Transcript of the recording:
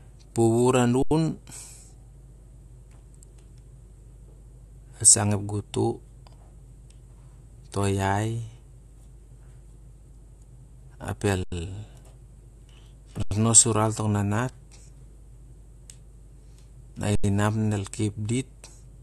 Ep wuwur anun, el sang ep goto. to' yai ap el nosnos sur al tok nanat na i nap na elkep di